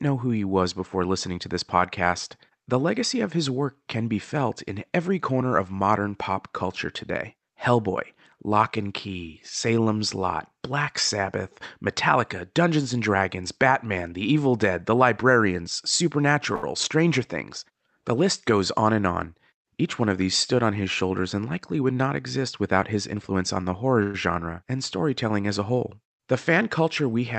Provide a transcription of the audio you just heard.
know who he was before listening to this podcast, the legacy of his work can be felt in every corner of modern pop culture today. Hellboy, Locke and Key, Salem's Lot, Black Sabbath, Metallica, Dungeons and Dragons, Batman, The Evil Dead, The Librarians, Supernatural, Stranger Things. The list goes on and on. Each one of these stood on his shoulders and likely would not exist without his influence on the horror genre and storytelling as a whole. The fan culture we have